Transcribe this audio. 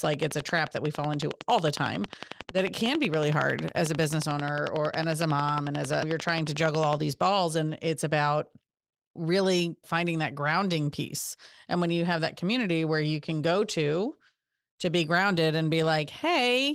like it's a trap that we fall into all the time that it can be really hard as a business owner or and as a mom and as a you're trying to juggle all these balls and it's about really finding that grounding piece and when you have that community where you can go to to be grounded and be like hey